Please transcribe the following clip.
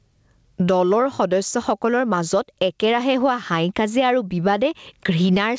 দলৰ সদস্যসকলৰ মাজত একেৰাহে হোৱা হাই কাজিয়া আৰু বিবাদে ঘৃণাৰ